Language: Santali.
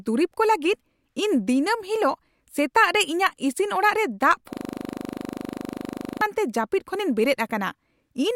ᱫᱩᱨᱤᱵ ᱠᱚ ᱞᱟᱹᱜᱤᱫ ᱤᱧ ᱫᱤᱱᱟᱹᱢ ᱦᱤᱞᱳᱜ ᱥᱮᱛᱟᱜ ᱨᱮ ᱤᱧᱟᱹᱜ ᱤᱥᱤᱱ ᱚᱲᱟᱜ ᱨᱮ ᱫᱟᱜ ᱯᱷᱩᱴᱩᱠ ᱯᱚᱨᱤᱢᱟᱱᱛᱮ ᱡᱟᱹᱯᱤᱫ ᱠᱷᱚᱱᱤᱧ ᱵᱮᱨᱮᱫ ᱟᱠᱟᱱᱟ ! ᱤᱧ